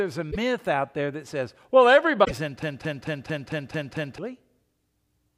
there's a myth out there that says, well, everybody's entitled Really?